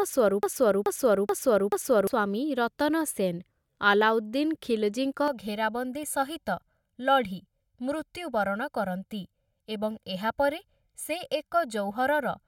ସ୍ୱରୂପ, ସ୍ୱାମୀ ରତନ ସେନ୍ ଆଲାଉଦ୍ଦିନ ଖିଲଜୀଙ୍କ ଘେରାବନ୍ଦୀ ସହିତ ଲଢ଼ି ମୃତ୍ୟୁବରଣ କରନ୍ତି, ଏବଂ ଏହା ପରେ ସେ ଏକ ଜୌହରର